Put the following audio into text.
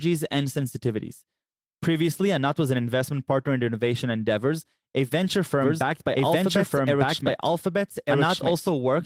and sensitivities. Previously, Anat was an investment partner in Innovation Endeavors, a venture firm backed by Alphabet's Eric Schmidt. Anat also worked